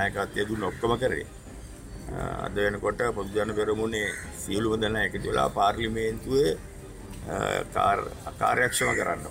නායකත්වය දුන්න ඔක්කොම කරේ. අද වෙනකොට පොදුජන පෙරමුණේ සියලුම දෙනා එකතු වෙලා පාර්ලිමේන්තුවේ කාර්යක්ෂම කරන්න